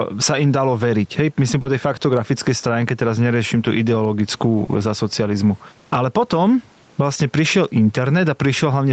sa im dalo veriť. Hej, myslím po tej faktografickej stránke, teraz neriešim tú ideologickú za socializmu. Ale potom vlastne prišiel internet a prišiel hlavne